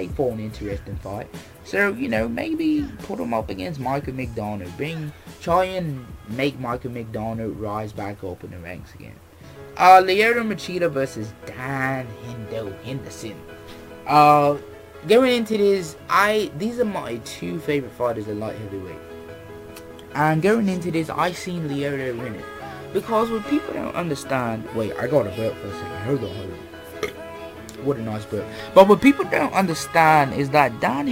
for an interesting fight. So, you know, maybe put him up against Michael McDonald. Bring, try and make Michael McDonald rise back up in the ranks again. Uh, Lyoto Machida versus Dan Hendo Henderson. Uh, going into this, I these are my two favorite fighters in light heavyweight. And going into this, I seen Leandro win it because what people don't understand. Wait, I got a burp for a second. Hold on, hold on. What a nice burp. But what people don't understand is that Dan